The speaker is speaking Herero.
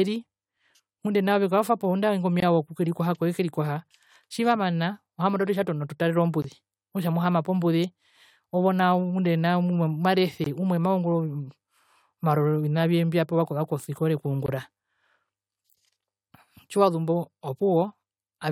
ngunda nao ove koyatwapo andae ingomeva wokukerikoha koyekerikoha. Tjivamana, ohambondatu tjiyatono atutarere ombuze. Okutja amuhaama pombuze, owo nao ngunda umwe marese, umwe maungura omarorero, ovina vye mbyapewa okuza kosikore okuungura. Tjiwazumbo opuwo